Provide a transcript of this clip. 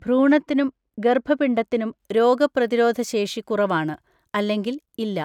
ഭ്രൂണത്തിനും ഗർഭപിണ്ഡത്തിനും രോഗപ്രതിരോധ ശേഷി കുറവാണ്, അല്ലെങ്കിൽ ഇല്ല.